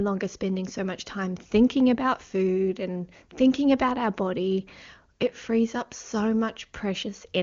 longer spending so much time thinking about food and thinking about our body, it frees up so much precious